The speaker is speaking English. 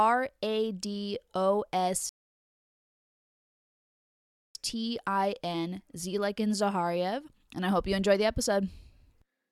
R A D O S T I N, Z like in Zahariev. And I hope you enjoy the episode.